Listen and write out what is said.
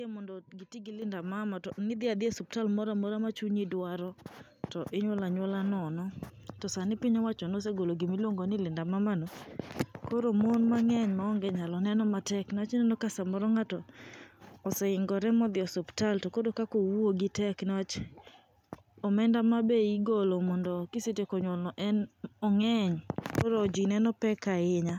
mondo giti gi Linda Mama to ne idhi e osiptal moro amora machunyi dwaro to inyuol anyuola nono. To sani piny owacho nosegolo gima iluongo ni Linda Mama no koro mon mang'eny maonge nyalo neno matek samoro ng'ato osehingore ma odhi e osiptal to koro kaka owuogi tek newach omenda ma be igolono mondo ka isetieko nyuolno en ong'eny koro ji neno pek ahinya